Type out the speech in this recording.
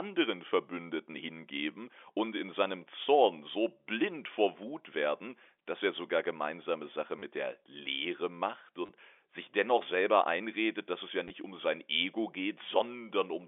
anderen Verbündeten hingeben und in seinem Zorn so blind vor Wut werden, dass er sogar gemeinsame Sache mit der Lehre macht und sich dennoch selber einredet, dass es ja nicht um sein Ego geht, sondern um